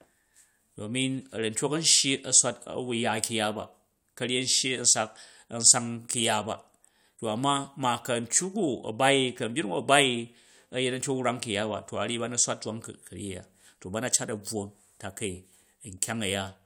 Domin a̱ra̱ntyok a̱n shyi a̱ swat a̱ wui ya kyung ya ba ka̱ryi an ahyi an sak an sang kyung ya ba, to ama ma ku a̱ntyuk u a̱nbging u a̱bai i a̱ yet a̱ntyi wrang kyung ya ba a ryi ba to a ryi ba nu swat zang ka̱ryi iya, to ba na cat a̱ bvwo tukai nkyang a̱ya